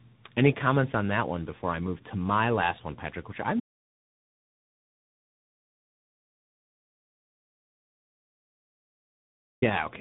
any comments on that one before I move to my last one, Patrick? Which I'm Yeah. Okay.